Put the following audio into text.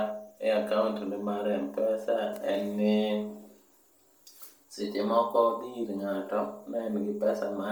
e akaontne mar M-pesa en ni, seche moko odhi ir ng'ato ne en gi pesa